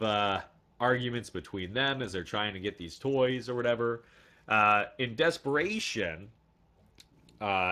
uh, arguments between them as they're trying to get these toys or whatever. Uh, in desperation, uh,